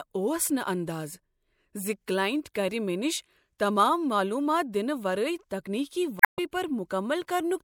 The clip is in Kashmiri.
اوس نہٕ اندازٕ زِ کلاینٹ کرِ مےٚ نش تمام معلومات دِنہٕ ورٲے ٹیکنیکی وایٹ پیپر مکمل کرنک